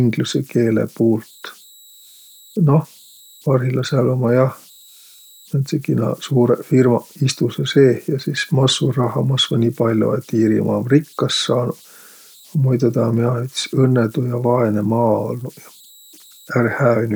inglüse keele puult. Ja noh, parhilla sääl ummaq jah, määntsegiq naaq suurõq firmaq istusõq seeh ja sis massurahha masvaq nii pall'o, et Iirimaa um rikkas saanuq. Muido tä um jah üts õnnõdu ja vaenõ maa olnuq. Ja ärqhäönü